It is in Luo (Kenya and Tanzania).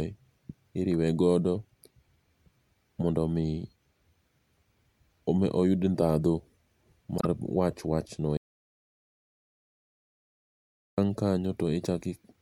miriwe godo mondo mi oyud ndhadhu mar wach wach nendo. Bang' mano to ichako